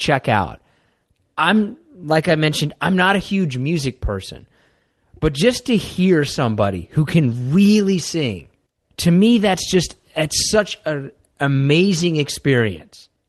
check out. I'm like I mentioned, I'm not a huge music person. But just to hear somebody who can really sing, to me that's just it's such an amazing experience.